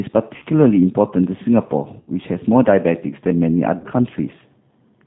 is particularly important to Singapore which has more diabetics than many other countries